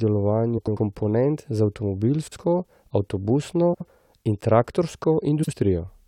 izdelovanju komponent za avtomobilsko, avtobusno in traktorsko industrijo.